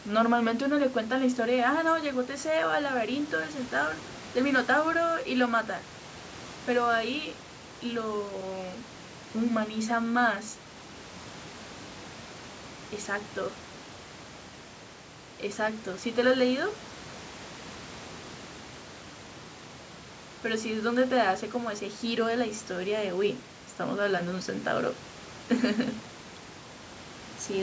normalmente uno le cuenta la historia de, ah, no, llegó Teseo al laberinto del centauro, del minotauro y lo matan. Pero ahí lo humanizan más. Exacto, exacto. ¿Sí te lo has leído? Pero sí es donde te hace como ese giro de la historia de, uy, estamos hablando de un centauro. Sí,